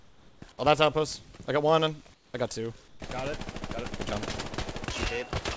Oh, that's outpost. I got one. I got two. Got it. Got it. Jump.